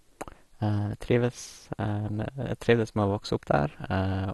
Jeg trives med trivdes med å vokse opp der,